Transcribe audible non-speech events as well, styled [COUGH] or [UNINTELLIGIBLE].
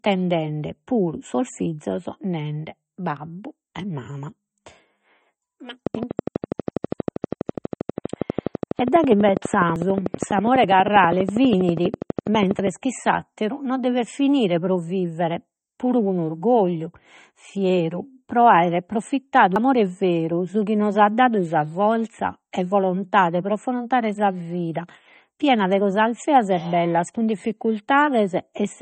[UNINTELLIGIBLE] puru sos fizos nende babbu e mama. Ma [HESITATION] e daghi imbezzamus s'amore carrale, finit mentres chi s'atteru no devet finire, pro vivere puru cun orgogliu fieru pro aere profittadu s'amore veru, su chi nos at dadu sa forza, e volontade pro affrontare sa vida piena de cosas feas e [NOISE] bellas con difficultades e